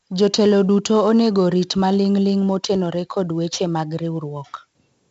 jotelo duto onego orit maling'ling motenore kod weche mag riwruok